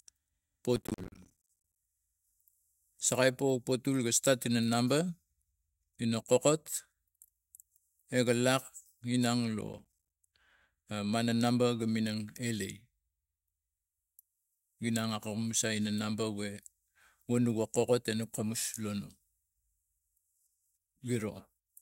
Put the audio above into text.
potul sakai, powak, potul ga stat ina numba ina kokot ga lak inang lo mana numba ga minang elai inang a komusa ano numba we vono ga kokot ana komus lono kiro.